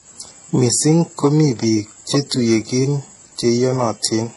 misiing komii biik chetuyigin cheiyonotiin.